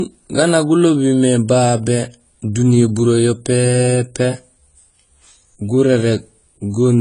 gaana gulobimé babé duniya buronyo péépé gurérég goniyee